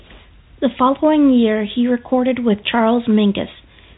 The following year he recorded with Charles Mingus,